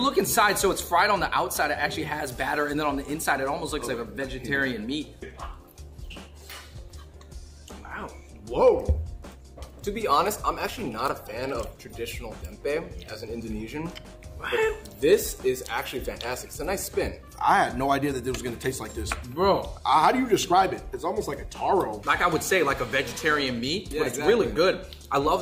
look inside, so it's fried on the outside, it actually has batter, and then on the inside, it almost looks like a vegetarian meat. Wow. Whoa. To be honest, I'm actually not a fan of traditional tempeh as an Indonesian. What? But this is actually fantastic. It's a nice spin. I had no idea that this was gonna taste like this. Bro. Uh, how do you describe it? It's almost like a taro. Like I would say, like a vegetarian meat, yeah, but it's really good. I love